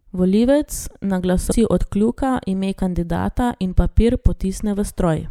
Volivec na glasovnici odkljuka ime kandidata in papir potisne v stroj.